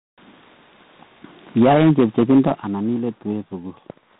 Yai eng chepchepindo anan iletuu eng sukul